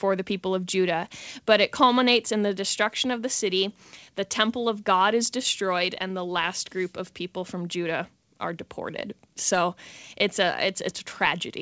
for the people of Judah. But it culminates in the destruction of the city, the temple of God is destroyed, and the last group of people from Judah are deported. So it's a, it's, it's a tragedy.